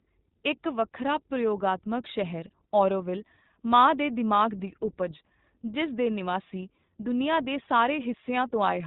ਇੱਕ ਵੱਖਰਾ ਪ੍ਰਯੋਗਾਤਮਕ ਸ਼ਹਿਰ ਔਰੋਵਿੱਲ, ਮਾਂ ਦੇ ਦਿਮਾਗ ਦੀ ਉਪਜ, ਜਿਸ ਦੇ ਨਿਵਾਸੀ ਦੁਨੀਆ ਦੇ ਸਾਰੇ ਹਿੱਸਿਆਂ ਤੋਂ ਆਏ